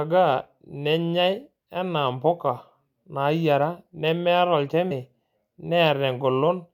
nenyay enaa mpuka naayiara nemeata olchamei neata engolon